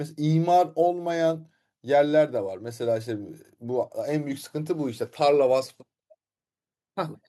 mes- imar olmayan yerler de var. Mesela işte bu en büyük sıkıntı bu işte tarla vasfı. Hah.